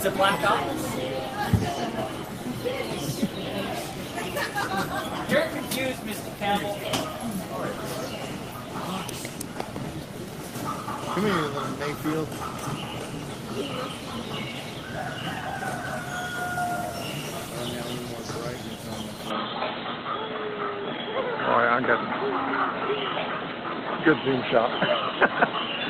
a black ox. You're confused, Mr. Campbell. Come here, little Mayfield. Oh I'm getting good zoom shot.